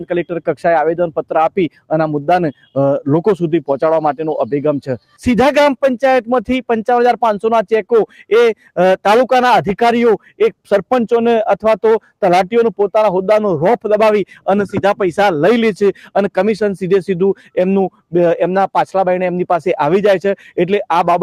collector કક્ષાએ આવેદનપત્ર આપી અને મુદ્દાને લોકો સુધી પહોંચાડવા માટેનો અભિગમ છે સીધા ગ્રામ પંચાયતમાંથી પંચાવન હજાર પાંચસોના ચેકો એ તાલુકાના અધિકારીઓ એક સરપંચોને અથવા તો તલાટીઓનો પોતાના હોદ્દાનો રોફ દબાવી અને સીધા પૈસા લઈ લે છે અને કમિશન સીધે સીધું એમનું એમના પાછલા બાઈને એમની પાસે આવી જાય છે એટલે આ